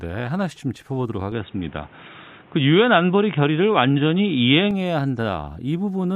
하나씩 좀 짚어보도록 하겠습니다. 그 유엔 안보리 결의를 완전히 이행해야 한다. 이 부분은